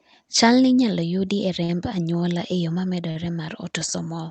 chalni inyalo yudi e remb anyuola e yoo ma medore mar autosomal